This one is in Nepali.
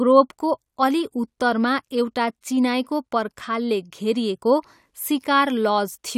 ग्रोभको अलि उत्तरमा एउटा चिनाईको पर्खालले घेरिएको सिकार लज